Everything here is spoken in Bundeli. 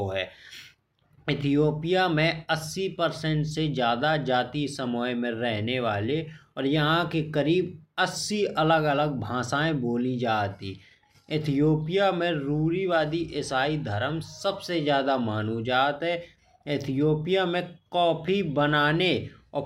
है। इथियोपिया में अस्सी प्रतिशत से ज़्यादा जाति समूह में रहने वाले। और यहाँ के करीब अस्सी अलग अलग भाषाएँ बोली जाती हैं। इथियोपिया में रूढ़िवादी धर्म सबसे ज़्यादा मानो जाता है। इथियोपिया में कॉफी बनाना और